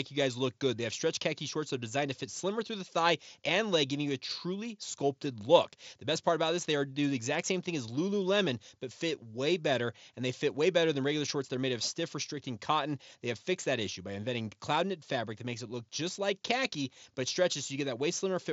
make you guys look good. They have stretch khaki shorts that are designed to fit slimmer through the thigh and leg, giving you a truly sculpted look. The best part about this, they are do the exact same thing as Lululemon, but fit way better, and they fit way better than regular shorts. They're made of stiff, restricting cotton. They have fixed that issue by inventing cloud knit fabric that makes it look just like khaki, but stretches so you get that waist slimmer fit